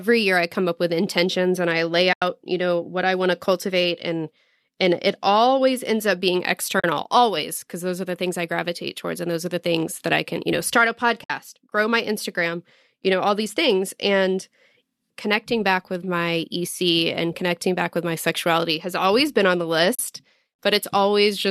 Every year I come up with intentions and I lay out, you know, what I want to cultivate and and it always ends up being external always because those are the things i gravitate towards and those are the things that i can you know start a podcast grow my instagram you know all these things and connecting back with my EC and connecting back with my sexuality has always been on the list, but it's always just